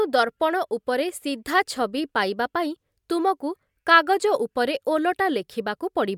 ଦର୍ପଣ ଉପରେ ସିଧା ଛବି ପାଇବା ପାଇଁ ତୁମକୁ କାଗଜ ଉପରେ ଓଲଟା ଲେଖିବାକୁ ପଡ଼ିବ